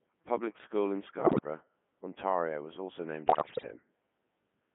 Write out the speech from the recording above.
Public School in Scarborough, Ontario was also named after him.